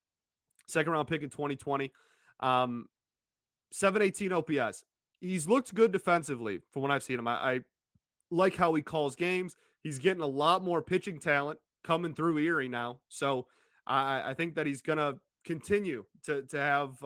Second round pick in 2020. Um, 718 OPS, he's looked good defensively from what I've seen him. I, I like how he calls games. He's getting a lot more pitching talent coming through Erie now. So I, I think that he's going to continue to, to have